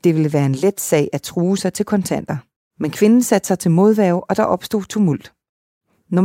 det ville være en let sag at true sig til kontanter. Men kvinden satte sig til modværge, og der opstod tumult.